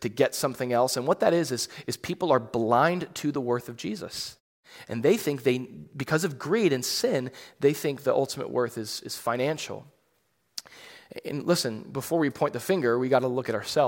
to get something else. And what that is, is, is people are blind to the worth of Jesus. And they think they, because of greed and sin, they think the ultimate worth is, is financial. And listen, before we point the finger, we got to look at ourselves